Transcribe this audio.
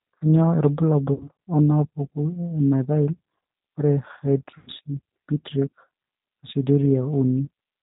Kainyio irbulabul onaapuku emethyl are hydroxybutyric aciduria uni?